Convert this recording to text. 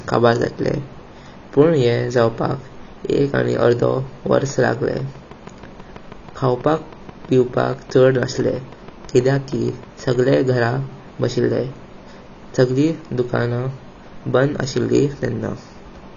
काबार जालते। पण येझावपाच एक आनी अर्दो वर्ष लागले। खावपाच पिवपाच छड नसले किदेंकि की सगळे घरां बसिले। सगली दुकाना बांद आशीली तेन्नां।